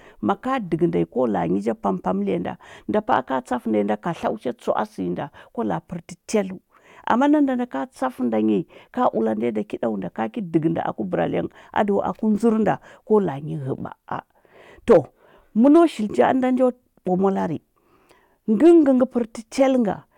maka dəgənda nyi ko laa nyi ja pam pam lya nda nda pa’a ka tsafə nda myi da katlalu cha tsu’a sinyi nda ko laa pərtə teleu ama nda nda nda ka tsa fə nda nyi, ka ula nda nyi da kidawa nda, ka ki dəgənda aku bəra iyang adawa aku ndzur nda, ko laa nyi ghəbaa to məno shili ja ənda njo bwa mwalomi ngə ng ngə pərtə telə nga